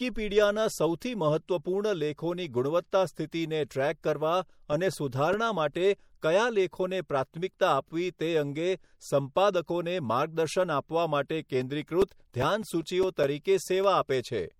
વિકિપીડિયાના સૌથી મહત્ત્વપૂર્ણ લેખોની ગુણવત્તા સ્થિતિને ટ્રૅક કરવા અને સુધારણા માટે કયા લેખોને પ્રાથમિકતા આપવી તે અંગે સંપાદકોને માર્ગદર્શન આપવા માટે કેન્દ્રીકૃત ધ્યાનસૂચીઓ તરીકે સેવા આપે છે.